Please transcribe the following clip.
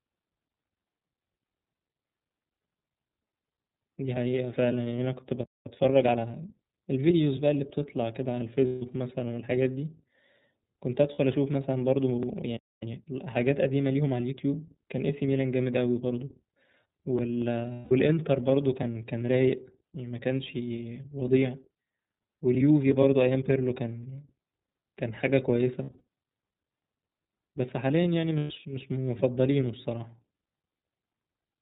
دي حقيقة فعلا يعني أنا كنت بتفرج على الفيديوز بقى اللي بتطلع كده على الفيسبوك مثلا والحاجات دي كنت ادخل اشوف مثلا برضو يعني حاجات قديمه ليهم على اليوتيوب كان اي سي ميلان جامد قوي برضو وال... والانتر برضو كان كان رايق يعني ما كانش وضيع واليوفي برضو ايام بيرلو كان كان حاجه كويسه بس حاليا يعني مش مش من مفضلينه الصراحه